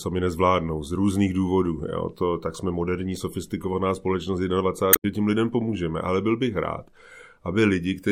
sami nezvládnou z různých důvodů. Jo? To, tak jsme moderní, sofistikovaná společnost 21. takže tím lidem pomůžeme. Ale byl bych rád, aby lidi, kteří